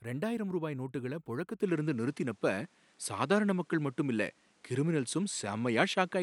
ரெண்டாயிரம் ரூபாய் நோட்டுகள பொழக்கத்திலிருந்து நிறுத்தினப்ப, சாதாரண மக்கள் மட்டும் இல்ல கிரிமினல்சும் செமையா ஷாக்